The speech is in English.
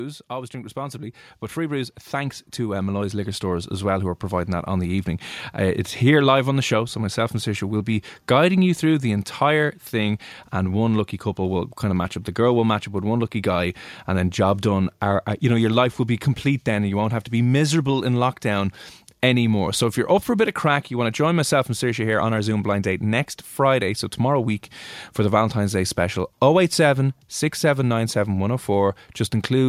booze. Always drink responsibly, but free booze thanks to uh, Molloy's liquor stores as well, who are providing that on the evening. Uh, it's here live on the show. So myself and Saoirse will be guiding you through the entire thing, and one lucky couple will kind of match up. The girl will match up with one lucky guy, and then job done. Our, uh, you know, your life will be complete then, and you won't have to be miserable miserable in lockdown anymore. So if you're up for a bit of crack, you want to join myself and Saoirse here on our Zoom blind date next Friday, so tomorrow week for the Valentine's Day special 087 6797104 just include